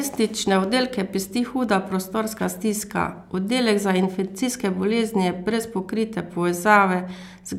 Internistične oddelke pesti huda prostorska stiska, oddelek za infekcijske bolezni je brez pokrite povezave z